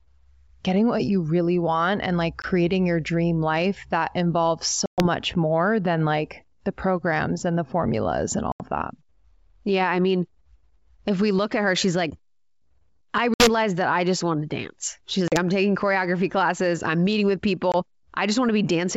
getting what you really want and like creating your dream life that involves so much more than like the programs and the formulas and all of that. Yeah. I mean, if we look at her, she's like, I realized that I just want to dance. She's I'm taking choreography classes, I'm meeting with people. I just want to be dancing